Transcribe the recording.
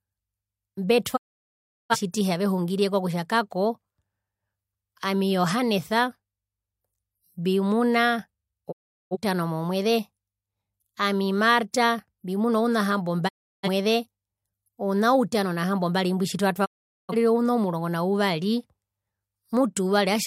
mbetwa otjitihe avehungirireko kokutja kako ami johanesa mbimuna utano momweze ami marta mbimuna ouna hambombari momweze ouna utano nahambombari mbwi tjitwatwa warire ouna omurongo nauvari mutu uvari